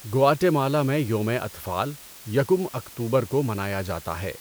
گواٹے مالا میں یومِ اطفال یکم اکتوبر کو منایا جاتا ہے۔